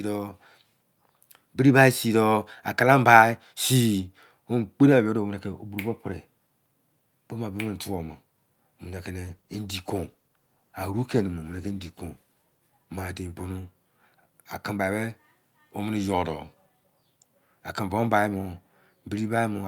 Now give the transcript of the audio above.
si-doh biki bai si-doh tcala-bai endi kon awikere endi tcon tceme bai me yore, tceme mo bai mu biri bai